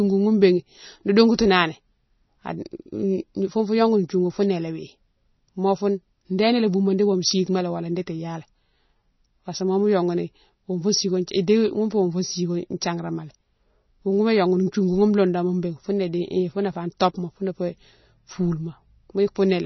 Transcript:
diongoughoune béghine, no dongoutounani foune fou yongouni diongoughoune founé ila wi mo foune déne ila boumo di wonfou siguema lo wala diti yalé parce que moma yongouni wonfo sigone, idi ghounne fé wonfone sigue thigrama lé, wougoune yongouni diongou moune loudane moune bé founé idi hi founé fé a tobe ma founé fé foulema, mo yike foune né ila